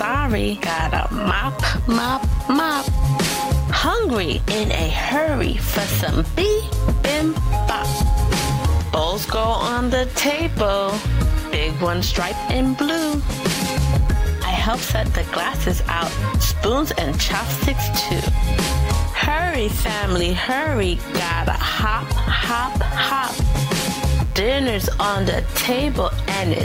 sorry. Gotta mop, mop, mop. Hungry in a hurry for some bop. Bowls go on the table, big one striped in blue. I help set the glasses out, spoons and chopsticks too. Hurry, family, hurry. Gotta hop, hop, hop. Dinner's on the table and